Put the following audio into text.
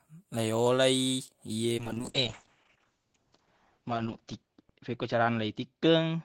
nayolai ye manuq e manuq tik- fokko carana leitikkeng